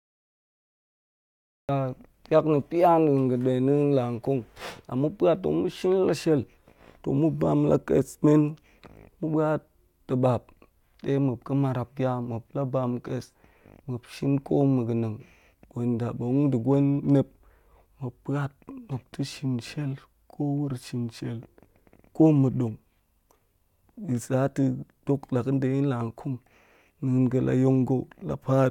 sa tiak na̱ pya da̱an ga̱ ɗe la-nkong, la mu puat tong mu shin la shel, tong mu bam la kes men, ma̱ bua̱t ta̱bap ɗe muap ga̱ marap ya, muap la bam kes, muap shin, koma̱ ga̱ nang r gwen daɓo̱ng aɗe gwen nep muap puat muap de shin shel, ko wuro shin shel, ko me dong. Bi ga̱ sa to dong la ge ɗe lo-nkong, na̱a̱n ga̱ la yong ga̱ la par